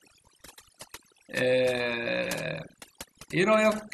آه، ايه رايك